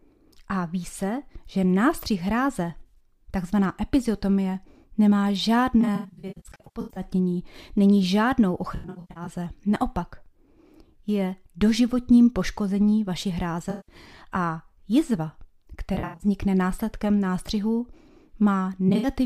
a ví se, že nástřih hráze, takzvaná epiziotomie, nemá žádné vědecké opodstatnění, není žádnou ochranou hráze. Naopak, je doživotním poškození vaší hráze a jizva, která vznikne následkem nástřihu, má negativní